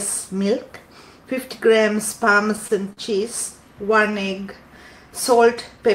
milk 50 grams parmesan cheese 1 egg salt